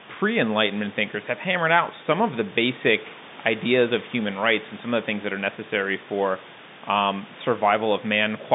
pre-Enlightenment thinkers have hammered out some of the basic ideas of human rights and some of the things that are necessary for um, survival of man qua